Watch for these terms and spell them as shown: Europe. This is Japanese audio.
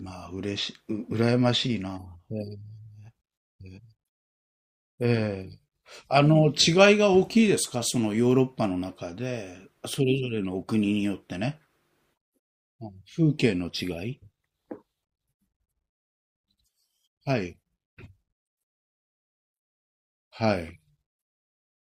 まあ、嬉し、う、羨ましいな。ええ。ええあの、違いが大きいですかそのヨーロッパの中で、それぞれのお国によってね。風景の違いはい。はい。